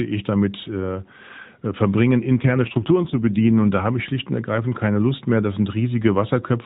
ich damit äh, äh, verbringen, interne Strukturen zu bedienen. Und da habe ich schlicht und ergreifend keine Lust mehr. Das sind riesige Wasserköpfe